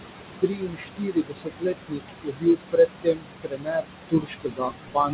Triinštiridesetletnik je bil pred tem trener turškega Banvita.